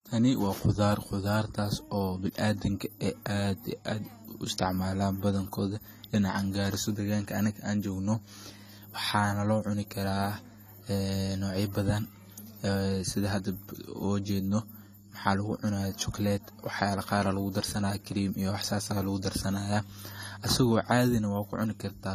Waxani wa qudar, qudartas o biniadamka ay aad iyo aad uisticmalan badankodha, dinacan garissa deqanka anaga an jognoh, waxana locuni kara, een nocya badan, ee sidha xada o jedno, waxa lagucunaya chocolate waxyala qaar aya lagudarsana , cremyo iyo wax sas aa lagudarsana, asago caadi nah wakucunukarta,